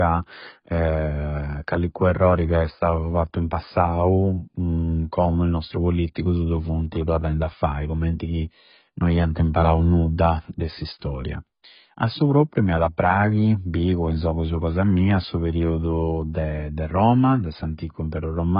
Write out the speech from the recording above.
ca callicu errori ca è stau fattu in passau commu i nostru pollittuccusu du funti provendi a fai commenti chi no ianta imparau nudda de s'istoria. A su propriu m'iada prghi bi cu is ogusu cosa mia su periudu de Roma, de s'anticu imperu